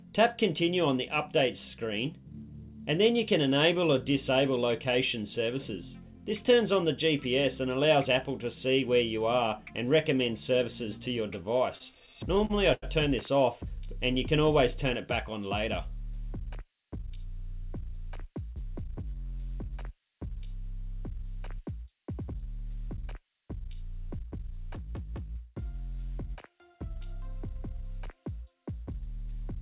Tap Continue on the Updates screen, and then you can enable or disable location services. This turns on the GPS and allows Apple to see where you are and recommend services to your device. Normally I turn this off and you can always turn it back on later.